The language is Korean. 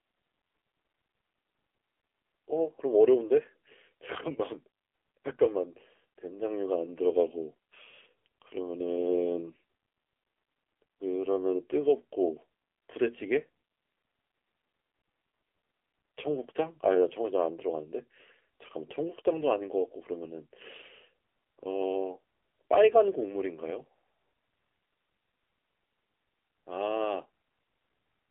어 그럼 어려운데 잠깐만 잠깐만 된장류가 안 들어가고 그러면은 그러면 은 뜨겁고 부대찌개? 청국장? 아, 야, 청국장 안 들어가는데 잠깐만 청국장도 아닌 것 같고 그러면은 어 빨간 국물인가요? 아